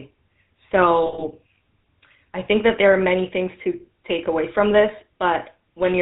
So I think that there are many things to take away from this, but when